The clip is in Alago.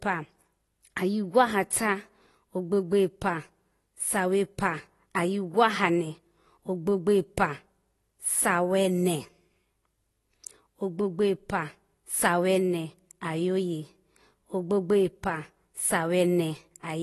ayigwo hata, ogbogbo epa sa wepa ayigwo hane, ogbogbo epa sa wene, ogbogbo epa sa wene ayoye, ogbogbo epa sa wene